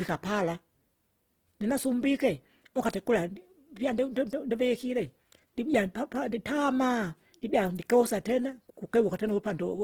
pala, ndinasumbika, ndinasumbile ukati kula ndipya ndi- ndi- ndivikile. Ndibia mpapa nditama, ndibya ndikosa tena, kukivuka kukivuka tena uvupande